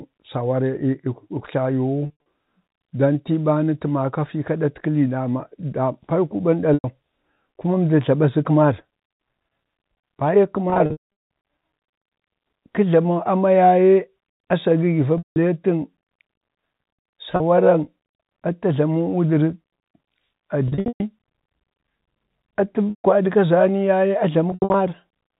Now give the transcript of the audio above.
sawari ii iiktlayuwu, dan tii ɓani karku ɓa nən ɗalau, andi jlaba zə kəmar ayii kəmar, ka jlamə ama yaye ajlawi gi va bleetəŋ attajlami wu dərəŋ addini, atə kwaɗa kazani yaye a jlaŋ kəmar,